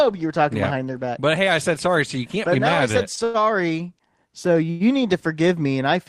know you were talking yeah. behind their back but hey i said sorry so you can't but be now mad i said it. sorry so you need to forgive me, and I feel